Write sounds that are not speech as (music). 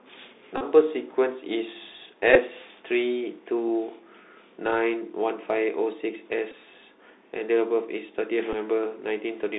(noise) Number sequence IS S three two nine one five O six S and Date of birth IS thirtieth (noise) November nineteen thirty